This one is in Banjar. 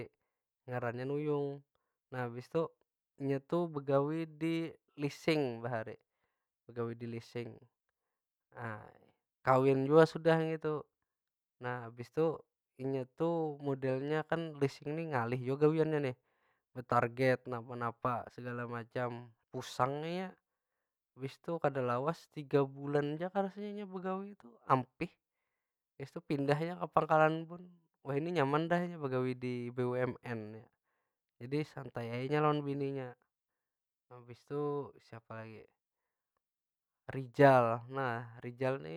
Ngarannya nuyung. Nah habis tu nya begawi di lising bahari. Begawi di lising. Nah kawin jua sudah nya tu. Nah habis tu inya tu modelnya lising ni ngalih jua gawiannya nih. Betarget napa- napa segala macam, pusang inya. Habis tu kada lawas tiga bulan ja kah rasanya inya begawi, ampih. Habis tu pindah nya ke pangkalan bun. Wahini nyaman dah inya begawi di bumn. Jadi santai ai inya lawan bininya. Habis tu siapa lagi? Rizal, nah rizal ni